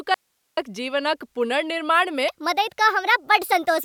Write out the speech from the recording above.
चुकल लोकक जीवनक पुनर्निर्माणमे मदति कऽ हमरा बड़ सन्तोष